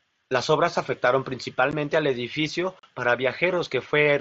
Las obras afectaron principalmente al edificio para viajeros que fue